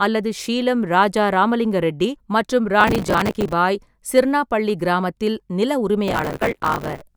அல்லது ஷீலம் ராஜா ராமலிங்க ரெட்டி மற்றும் ராணி ஜானகி பாய், சிர்ணாபள்ளி கிராமத்தில் நில உரிமையாளர்கள் ஆவர்.